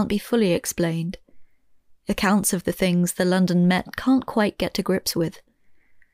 be fully explained, accounts of the things the London Met can't quite get to grips with.